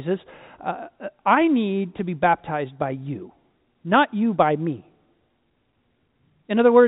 Uh, I need to be baptized by you, not you by me. In other words,